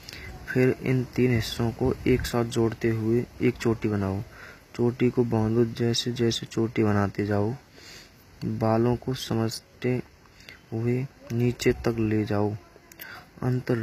या फिर इन तीन हिस्सों को एक साथ जोड़ते हुए एक चोटी बनाओ। चोटी को जैसे जैसे चोटी बनाते जाओ बालों को समेटे हुए नीचे तक ले जाओ। अंतर